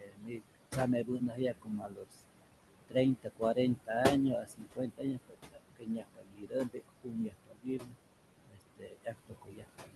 mi tzame pä'najyaj como a los treinte, cuarenta año a cincuenta año, pues nta'p kenyajpa wyita'mpi'k, jumyajpa wyitäp, este 'yaktokoyajpa wyitäp.